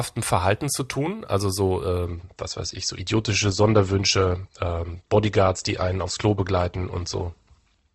Verhalten zu tun? Also so, ähm, was weiß ich, so idiotische Sonderwünsche, ähm, Bodyguards, die einen aufs Klo begleiten und so?